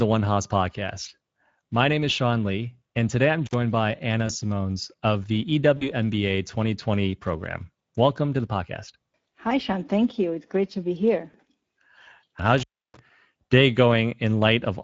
the One Haas podcast. My name is Sean Lee, and today I'm joined by Anna Simones of the EWMBA 2020 program. Welcome to the podcast. Hi, Sean. Thank you. It's great to be here. How's day going in light of